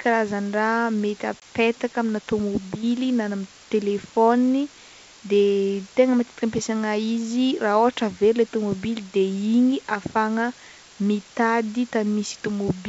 karazandraha mety apetaka amina tômobily na am- telefony de tegna matetiky ampiasagna izy raha ôhatra very le tomoboly de igny ahafahana mitady tany misy i tomobily